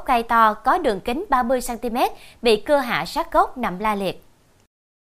cây to có đường kính 30cm bị cưa hạ sát gốc nằm la liệt.